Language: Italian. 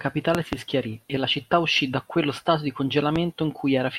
capitale si schiarì e la città uscì da quello stato di congelamento in cui era